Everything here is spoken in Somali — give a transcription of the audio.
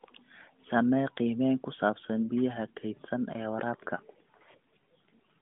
Samee qiimayn ku saabsan biyaha kaydsan ee waraabka.